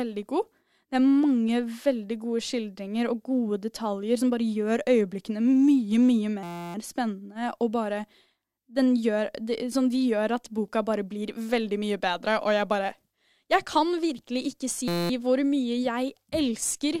veldig god. Det er mange veldig gode skildringer og gode detaljer som bare gjør øyeblikkene mye, mye mer spennende og bare gjør, de, Som de gjør at boka bare blir veldig mye bedre, og jeg bare Jeg kan virkelig ikke si hvor mye jeg elsker